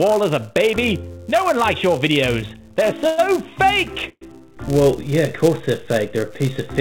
wall as a baby? No one likes your videos. They're so fake! Well, yeah, of course they're fake. They're a piece of